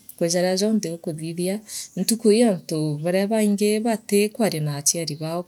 kwi jaria jonthe ukuthithia ntuku ii antu batia baingi batiikwaria naachaiari bao